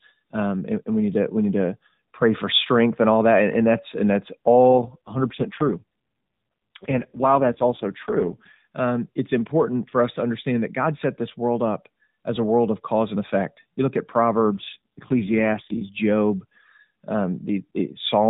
um, and, and, we need to we need to pray for strength and all that. And, and that's and that's all 100 percent true. And while that's also true, um, it's important for us to understand that God set this world up as a world of cause and effect. You look at Proverbs, Ecclesiastes, Job, um, the, the Psalms.